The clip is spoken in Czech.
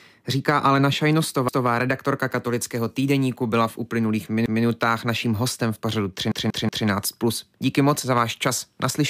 Říká Alena Šajnostová, redaktorka katolického týdeníku, byla v uplynulých minutách naším hostem v pořadu 13. Díky moc za váš čas.